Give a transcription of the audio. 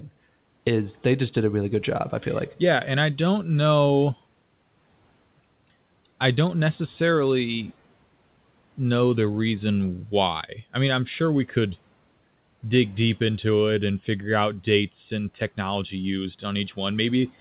is they just did a really good job, I feel like. Yeah, and I don't know I don't necessarily know the reason why. I mean, I'm sure we could dig deep into it and figure out dates and technology used on each one. Maybe